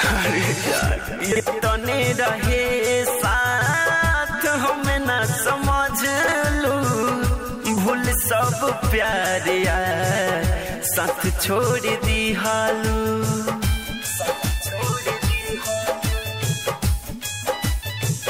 ये तने रहे साथ हम न समझ लू भूल सब प्यार साथ छोड़ दी हालू